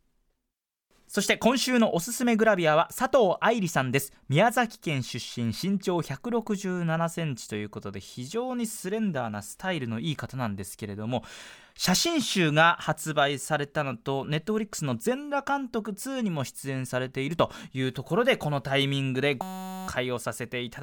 そして今週のおすすめグラビアは佐藤愛理さんです宮崎県出身身長167センチということで非常にスレンダーなスタイルのいい方なんですけれども写真集が発売されたのとネットフリックスの全裸監督2にも出演されているというところでこのタイミングでご介をさせていた